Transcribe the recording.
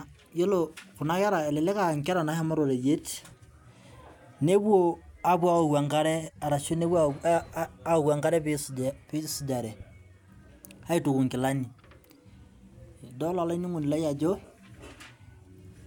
yiolo kunakera na nkera nashomoito oreyiet nepuo aoku enkare peisujare aituku nkilani idol olaininingoni lai ajo